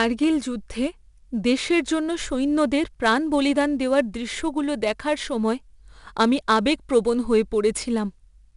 কার্গিল যুদ্ধে দেশের জন্য সৈন্যদের প্রাণ বলিদান দেওয়ার দৃশ্যগুলো দেখার সময় আমি আবেগপ্রবণ হয়ে পড়েছিলাম।